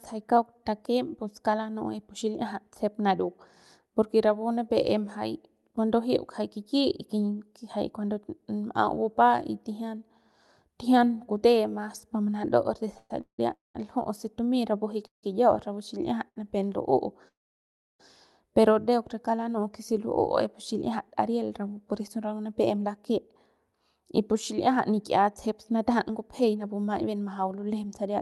kauk takem pus kauk lanu'u es pu xil'iajat tsejep naru porque rapu nipep em jay cuando jiuk jay kiki jay cuando m'au bupay tijian tijian kute mas pa manarauts re saria lju'u se tumey rapu jiuk kiyiauts rapu xil'iajan nipep lu'hu pero ndeuk pu kauk lanu'u que si lu'hu es pu xil'iajat ariel por eso rapu nipep em lake pu xilꞌiajat nik'ia tsejep snatajan ngupjey napu maiñ bien majau lulejem saria